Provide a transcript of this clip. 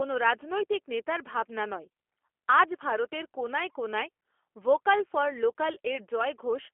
কোনও রাজনৈতিক নেতার ভাবনা নয়, আজ ভারতের কোণায় কোণায় ভোকাল ফর লোকালের জয়ঘোষ